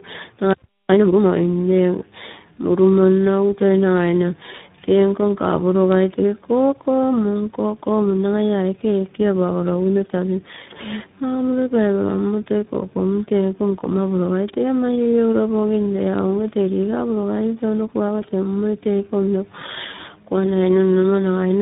nagaino murumoim, lee murumonno esu toi nagaino tee nko nka porogai tege kokomum, kokomum nagai aike ekio apagoroguino tano toi tege nagai paipamonmo kokomum enko nka aike porogai tee aike ama ioiouropoginne lee au unge tee liga porogai tou kuago temummoi teeiko kuanaino nunnunmo, lee au